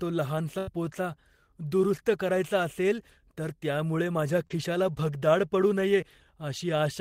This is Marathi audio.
तो लहानसा पोचा दुरुस्त करायचा असेल तर त्यामुळे माझ्या खिशाला भगदाड पडू नये अशी आशा